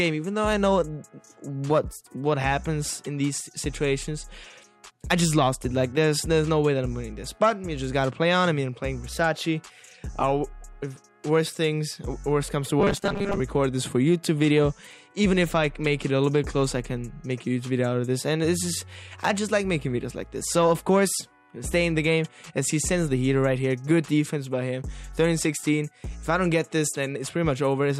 game, even though I know what what happens in these situations. I just lost it. Like there's there's no way that I'm winning this. But you just gotta play on. I mean, I'm playing Versace. Uh, if worst things worst comes to worst i'm gonna record this for youtube video even if i make it a little bit close i can make a youtube video out of this and this is i just like making videos like this so of course stay in the game as he sends the heater right here good defense by him 13 16 if i don't get this then it's pretty much over as